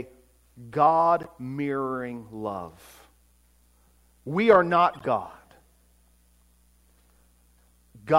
God mirroring love. We are not God.